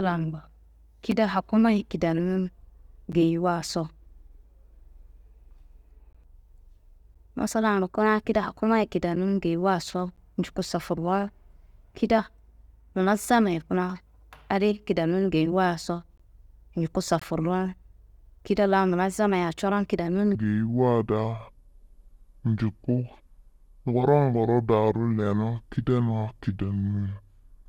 masalambo kida hakumaye kidenun geyiwaso, masalambo kuna kida hakumaye kidenum geyiwaso njuku safurun, kida munazamaye kuna adi kidenun geyiwaso njuku safurun, kida la munazamaya coron kidenun geyiwa daa njuku nguro nguro daaro lenun kidenuma kidenimi.